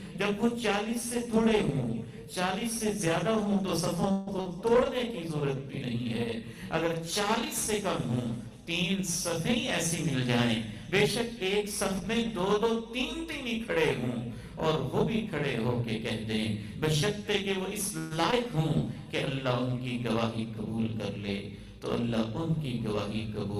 जब वो चालीस से थोड़े हों चालीस से ज्यादा हों तो सफ़ों को तोड़ने की जरूरत भी नहीं है अगर चालीस से कम हों तीन सफे ऐसी मिल जाएं बेशक एक सफ में दो दो तीन तीन ही खड़े हों और वो भी खड़े होके कहते हैं बशक्ते कि वो इस लायक हों कि अल्लाह उनकी गवाही कबूल कर ले तो अल्लाह उनकी गवाही कबूल